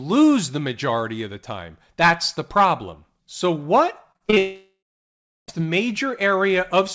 lose the majority of the time. That's the problem. So, what is major area of